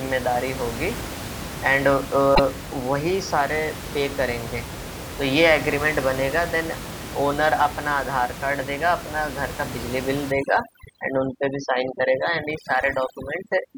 जिम्मेदारी होगी एंड वही सारे पे करेंगे तो ये एग्रीमेंट बनेगा देन ओनर अपना आधार कार्ड देगा अपना घर का बिजली बिल देगा एंड उन पे भी साइन करेगा एंड ये सारे डॉक्यूमेंट